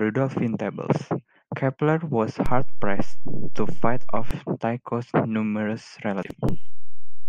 "Rudolphine Tables", Kepler was hard-pressed to fight off Tycho's numerous relatives.